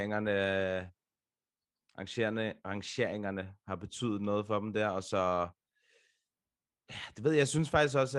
rangeringerne, rangeringerne har betydet noget for dem der, og så ja, det ved jeg, jeg synes faktisk også,